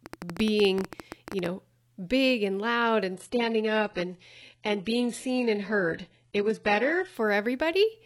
being, you know, big and loud and standing up and and being seen and heard. It was better for everybody